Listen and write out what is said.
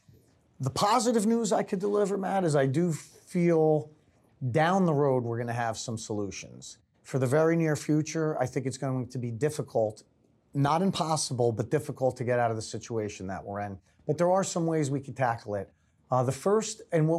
the positive news I could deliver, Matt, is I do feel down the road we're going to have some solutions. For the very near future, I think it's going to be difficult, not impossible, but difficult to get out of the situation that we're in. But there are some ways we can tackle it. Uh, the first, and what